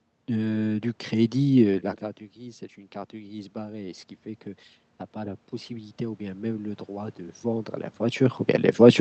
de- du crédit, euh, la carte grise, c'est une carte grise barrée, ce qui fait que t'as pas la possibilité ou bien même le droit de vendre la voiture ou bien les voitures.